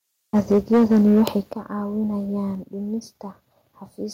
Adeegyadani waxay kaa caawinayaan dhimista